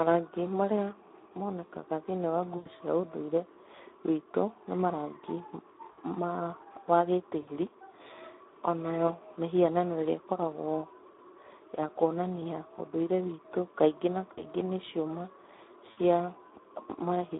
Marangi marĩa monekaga thĩinĩ wa nguo cia ũndũire witũ nĩ marangi ma wa gĩtĩĩri ona mĩhianano ĩrĩa ĩkoragwo ya kuonania ũndũire witũ kaingĩ na kaingĩ nĩ ciũma cia mahiga